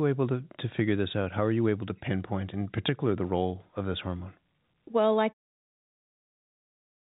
able to, to figure this out? How are you able to pinpoint, in particular, the role of this hormone? Well, like I said originally, I identified